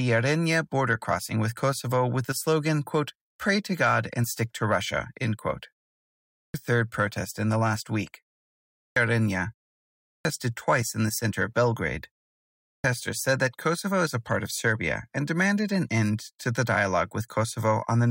the Jarinje border crossing with Kosovo with the slogan, quote, Pray to God and stick to Russia, end quote. third protest in the last week. Jarinje, protested twice in the center of Belgrade. protesters said that Kosovo is a part of Serbia and demanded an end to the dialogue with Kosovo on the